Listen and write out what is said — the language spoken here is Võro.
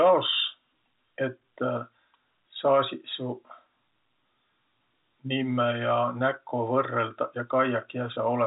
tuujaos, et saasiq su nimme ja näko võrrõldaq ja kaiaq, kiä sa olõt.